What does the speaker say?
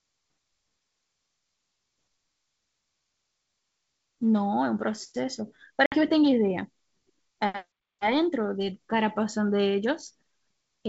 No, es un proceso. Para que yo tenga idea, a- adentro del carapazón de ellos